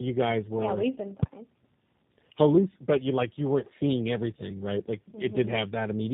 you guys were yeah we've been fine halluc but you like you weren't seeing everything right like mm-hmm. it did mm-hmm. have that immediate